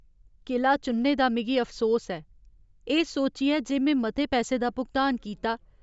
किला चुनने दा मिगी अफसोस ऐ, एह् सोचियै जे में मते पैसै दा भुगतान कीता,